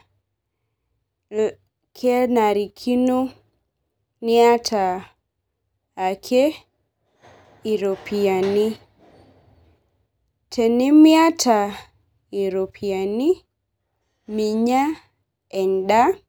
kenarikino niyata ake iropiyiani. tenimiata iropiyiani, minyia edaa,